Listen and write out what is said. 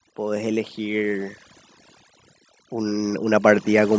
podés elegir un- una partida